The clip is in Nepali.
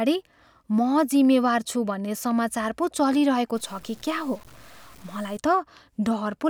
म जिम्मेवार छु भन्ने समाचार पो चलिरहेको छ कि क्या हो? मलाई त डर पो